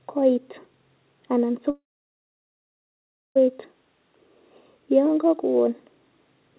koit anan kokwet yon kakon